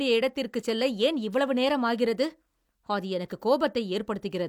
வேண்டிய இடத்திற்குச் செல்ல ஏன் இவ்வளவு நேரம் ஆகிறது, அது எனக்கு கோபத்தை ஏற்படுத்துகிறது!